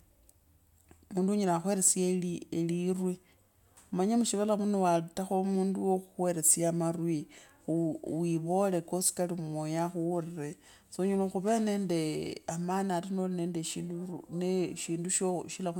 mundu unyala wa khweresya elurwi, omanye mushivala shino watakha mundu wokhweresya marwii, wivole kosi kali mmoyo kosi akhuure sonyala khuva nende amani ata ndinende shindu ne shindu sho shila